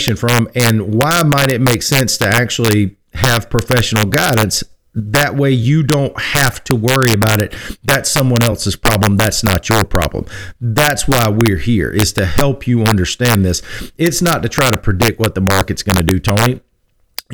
from and why might it make sense to actually have professional guidance that way you don't have to worry about it that's someone else's problem that's not your problem that's why we're here is to help you understand this it's not to try to predict what the market's going to do tony